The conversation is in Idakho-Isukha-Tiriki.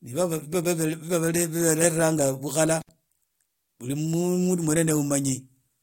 biba biba bibarheteranga bukhala hibi munu mwene ni wo umanyi